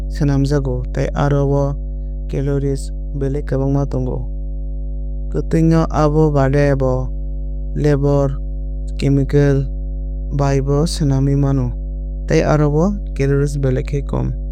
swnamjago tei aro o calorie belai kwbangma tongo. Kwtwui no abo baade bo labo chemical bai bo swnamwui mano tei aro o calorie belai kom.